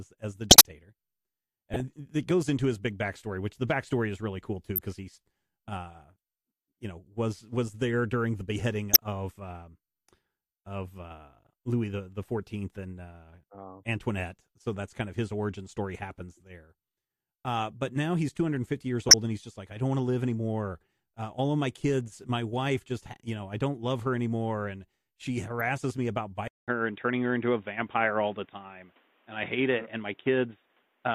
as as the dictator. And it goes into his big backstory, which the backstory is really cool too, because he's, uh, you know, was was there during the beheading of um, of uh, Louis the the Fourteenth and uh, oh. Antoinette. So that's kind of his origin story happens there. Uh, but now he's 250 years old, and he's just like, I don't want to live anymore. Uh, all of my kids, my wife just, you know, I don't love her anymore. And she harasses me about biting her and turning her into a vampire all the time. And I hate it. And my kids